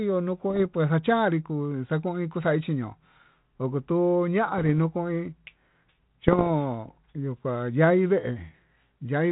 iho tokoi kué xachanrí kuu xakuin xacha xee ño'o okotuu ñanré nuu koin, chón yuka ñaí inde ñaindé